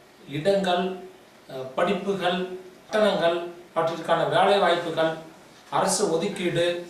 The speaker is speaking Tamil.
இடங்கள் படிப்புகள் கட்டணங்கள் அவற்றிற்கான வேலை வாய்ப்புகள் அரசு ஒதுக்கீடு